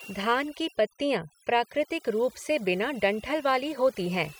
धान की पत्तियाँ प्राकृतिक रूप से बिना डंठल वाली होती हैं।